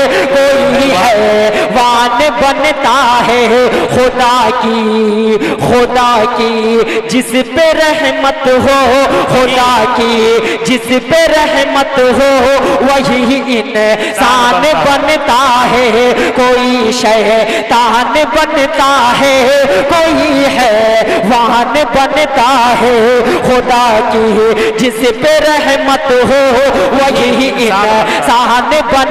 कोई है वाहन बनता है खुदा की खुदा की जिस पे रहमत हो खुदा की जिस पे रहमत हो वही इंसान हाँ, हाँ, हाँ। बनता है कोई शैतान बनता है कोई है वाहन बनता है खुदा की है जिस पे रहमत हो वही इंसान